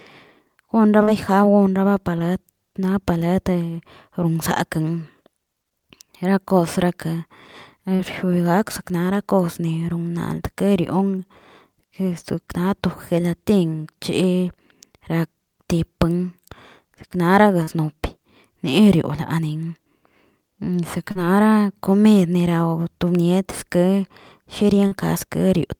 gonrabayjabon palat naꞌ palat ronsakeꞌn nirakos sakren erjiogakz narakoznieron nalt kerion ketsunak to gelatin che ratip buin knara gasnopi, neriolanin nsekenara komed neraw to mnietske jeriankas kerioꞌ